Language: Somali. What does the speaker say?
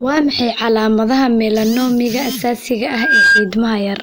Waa maxay calaamadaha melanoma aasaasiga ah ee xiidmaha yar?